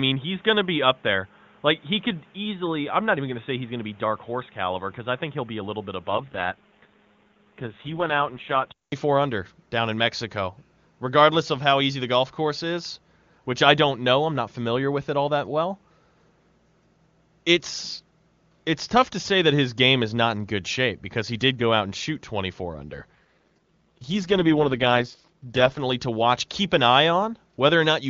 mean he's going to be up there like he could easily. I'm not even going to say he's going to be dark horse caliber because I think he'll be a little bit above that. Because he went out and shot 24 under down in Mexico, regardless of how easy the golf course is, which I don't know. I'm not familiar with it all that well. It's it's tough to say that his game is not in good shape because he did go out and shoot 24 under. He's going to be one of the guys definitely to watch, keep an eye on. Whether or not you